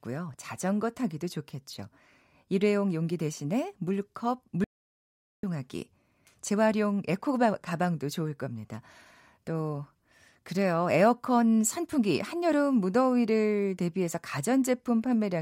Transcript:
보시고요. 자전거 타기도 좋겠죠. 일회용 용기 대신에 물컵, 활용하기. 재활용 에코 가방도 좋을 겁니다. 또 그래요. 에어컨 선풍기 한여름 무더위를 대비해서 가전제품 판매량이